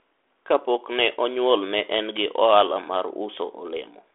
akpok ne onyoul ne en gi ohala mar uso olemo